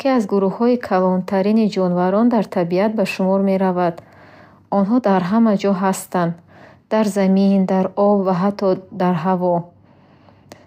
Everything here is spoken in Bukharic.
аз гуруҳҳои калонтарини ҷонварон дар табиат ба шумор меравад. Онҳо дар ҳама ҷо ҳастанд. Дар замин, дар об ва ҳатто дар ҳаво.